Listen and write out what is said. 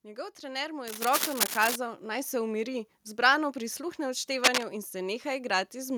Njegov trener mu je z roko nakazal, naj se umiri, zbrano prisluhne odštevanju in se neha igrati z